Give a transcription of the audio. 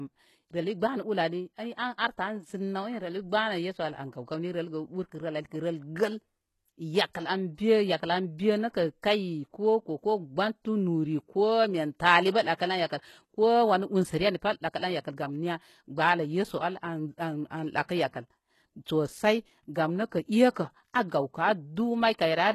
rəl ɨ gbə nə urali an artə an zəŋ nəw in ɨ gbənə yesu ackə gawnirəl aikə rəl gəəl yakəl an bé. Yakəl an bé nəkə kai ko ko ko gbəntu nuri ko mentali bə ɗakə ɗan yakəl. Ko wanə unsəre ali bə ɗakə ɗan yakəl nə gbələ yesu al an an ɗakə yakəl sosai. Gamnə kə éykə a gawkə a du may kayrə,